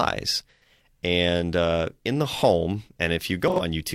supplies. And uh, in the home, and if you go on YouTube